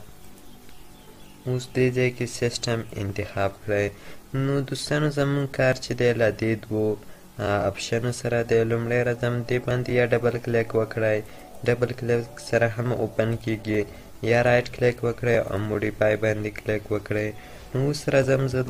اوس دې ځای کې سیسټم انتخاب کړئ نو دوستانو زمون کار چې دی له دې دوو اپشنو سره د لومړی راځم دې باندې یا ډبل کلیک وکړئ ډبل کلیک سره هم اوپن کیږي یا رایټ کلیک وکړئ او موډیفای باندې کلیک وکړئ نو اوس راځم زه